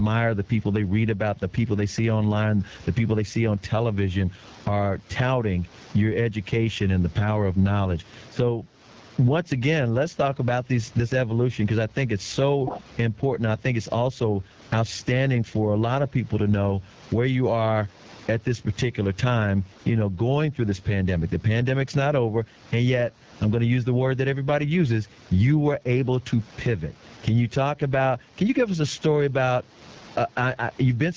admire, the people they read about, the people they see online, the people they see on television are touting your education and the power of knowledge. So once again, let's talk about these this evolution because I think it's so important. I think it's also outstanding for a lot of people to know where you are at this particular time, you know, going through this pandemic. The pandemic's not over, and yet I'm going to use the word that everybody uses, you were able to pivot. Can you talk about can you give us a story about uh, I, I, you've been